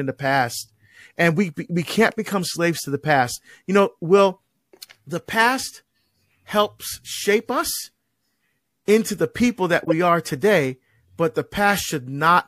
in the past, and we we can't become slaves to the past. You know, will the past helps shape us into the people that we are today but the past should not